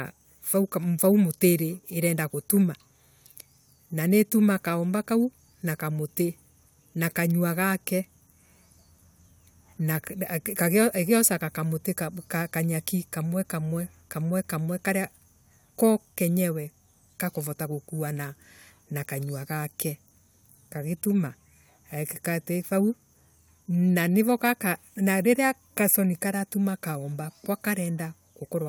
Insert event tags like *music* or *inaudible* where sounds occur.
vau mutiri irenda gutuma. na nii tuma kaomba kau na kamuti na kanywa gake na igiocaga kamuti *hesitation* Kanyaki kamwe kamwe kamwe kamwe ko kenyewe gakuvota gukua na kanyua gake kagituma *hesitation* Gekati vau. na nivo gaka Na ririo gaconi karatuma kaomba